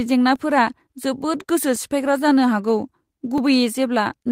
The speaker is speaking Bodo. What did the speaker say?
जेंनाफोरा जोबोद गोसो सिफायग्रा जानो हागौ, गुबैयै जेब्ला